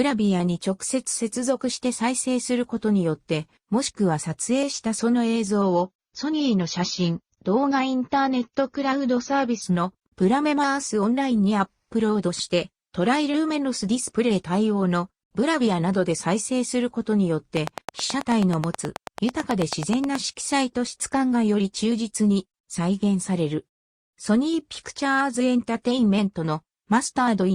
ラビアに直接接続して再生することによって、もしくは撮影したその映像をソニーの写真、動画インターネットクラウドサービスのプラメマースオンラインにアップロードして、トライルーメノスディスプレイ対応のブラビアなどで再生することによって、被写体の持つ豊かで自然な色彩と質感がより忠実に再現される。ソニーピクチャーズエンタテインメントのマスタードイ